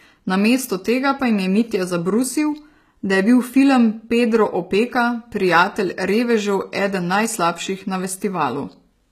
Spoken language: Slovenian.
Namesto tega pa jim je Mitja zabrusil, da je bil film Pedro Opeka, prijatelj revežev eden najslabših na festivalu.